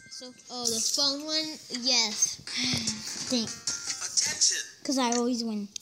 So, oh, the phone one? Yes. Thanks. Attention. Because I always win.